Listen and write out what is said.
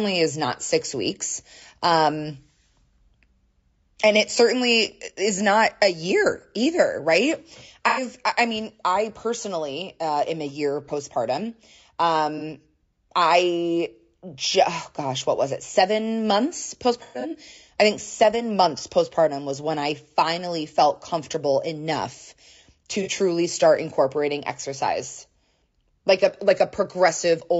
is not six weeks. Um, and it certainly is not a year either, right? I've, I mean, I personally uh, am a year postpartum. Um, I, oh gosh, what was it? Seven months postpartum. I think seven months postpartum was when I finally felt comfortable enough to truly start incorporating exercise like a like a progressive